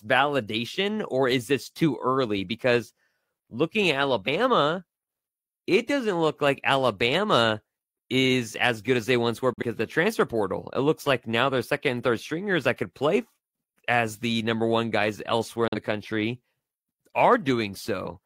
validation or is this too early? Because looking at Alabama, it doesn't look like Alabama is as good as they once were because the transfer portal. It looks like now they're second and third stringers that could play as the number one guys elsewhere the country are doing so.